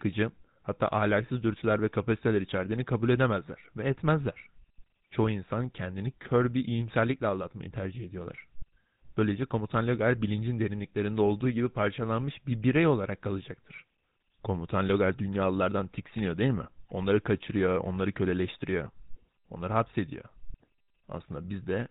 yıkıcı, hatta ahlaksız dürtüler ve kapasiteler içerdiğini kabul edemezler ve etmezler. Çoğu insan kendini kör bir iyimserlikle aldatmayı tercih ediyorlar. Böylece komutan Logar bilincin derinliklerinde olduğu gibi parçalanmış bir birey olarak kalacaktır. Komutan Logar dünyalılardan tiksiniyor değil mi? Onları kaçırıyor, onları köleleştiriyor. Onları hapsediyor. Aslında biz de